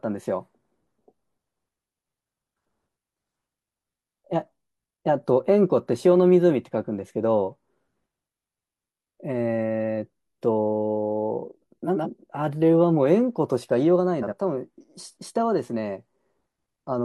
たんですよ。いや、いやあと、塩湖って塩の湖って書くんですけど、えーっと、なん、あれはもう塩湖としか言いようがないな。多分、し下はですね、あ